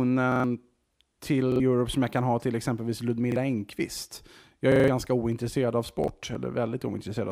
relationen till Europe som jag kan ha till exempelvis Ludmilla Engqvist. Jag är ju ganska ointresserad av sport, eller väldigt ointresserad av